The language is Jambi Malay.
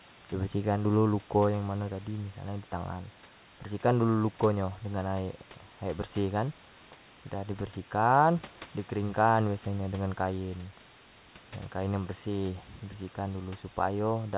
di bersih kan mano yang luko tadi misal nyo di tangan bersihkan ulu luko nyo dengan aek bersih kan, udah di bersih kan, di kering kan dengan kain yang bersih, bersih kan dulu supayo dak